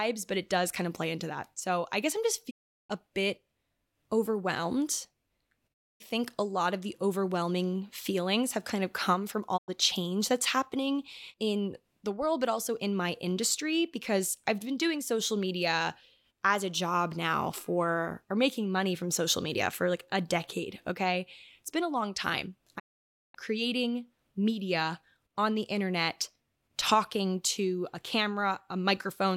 vibes, but it does kind of play into that. So I guess I'm just a bit overwhelmed. think a lot of the overwhelming feelings have kind of come from all the change that's happening in the world, but also in my industry, because I've been doing social media as a job now for or making money from social media for like a decade, okay? It's been a long time. creating media on the internet, talking to a camera, a microphone,